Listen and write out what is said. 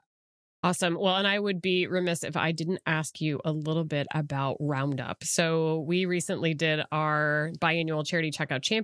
Awesome. Well, and I would be remiss if I didn't ask you a little bit about Roundup. So, we recently did our biannual charity checkout